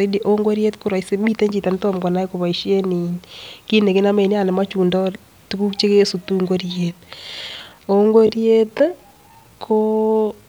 soiti oh ngoriet koroisi miten chito netom konai koboishen in kit nekinomen yani mochundo tukuk chekesutuu ngoriet. Ongoriet tii